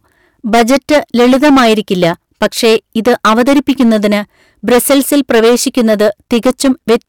budget ലളിതമായിരിക്കില്ല, പക്ഷേ ഇത് അവതരിപ്പിക്കുന്നതിന് ബ്രസ്സൽസിൽ പ്രവേശിക്കുന്നത് തികച്ചും